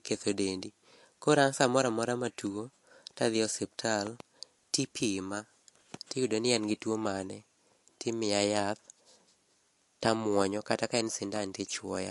ketho dendi. Koro an samoro amora matuo to adhi osiptal, tipima tiyudo ni an gi tuo mane, timiya yath tamuonyo kata ka en sindan tichuoya.